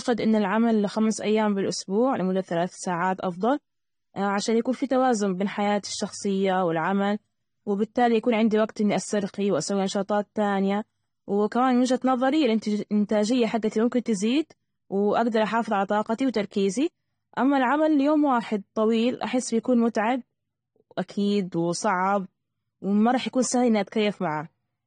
أن العمل لخمس أيام بالأسبوع لمدة ثلاث ساعات أفضل عشان يكون في توازن بين حياتي الشخصية والعمل، وبالتالي يكون عندي وقت إني أسترخى وأسوي نشاطات تانيه، وكمان من وجهة نظري الإنتاج- الإنتاجية حجتي ممكن تزيد وأجدر أحافظ على طاقتي وتركيزي، أما العمل ليوم واحد طويل أحس بيكون متعب وأكيد وصعب، وما راح يكون سهل إني أتكيف معاه.